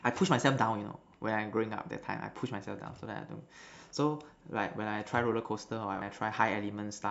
I push myself down you know when I'm going up that time I push myself down so that I don't so like when I try roller coaster hor try high element stuff